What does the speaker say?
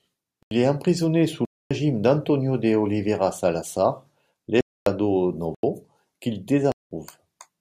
Il est emprisonné sous régime d'António de Oliveira Salazar, l'Estado Novo, qu'il désapprouve.